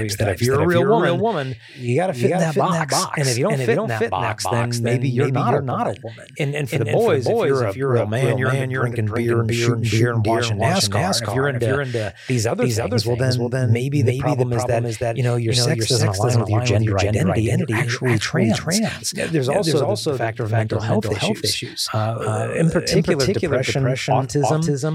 stereotypes that if you're a real woman, you got to fit in that box. And if you don't fit in that box, then maybe you're not a woman. And and for the boys, if you're a real man, you're into drinking beer and shooting deer and watching NASCAR. And if you're into these other things, well then maybe the problem is that, you know, your sex doesn't align with your gender identity and you're actually trans. There's also the, the factor of mental health issues. Uh, in particular, depression, autism.